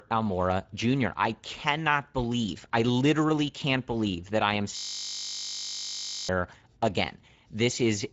Almora Jr. I cannot believe, I literally can't believe that I am saying air again. This is